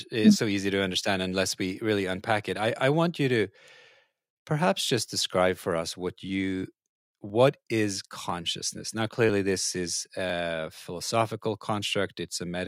understand, it's mm. so easy to understand unless we really unpack it. I, I want you to perhaps just describe for us what you what is consciousness now clearly this is a philosophical construct it's a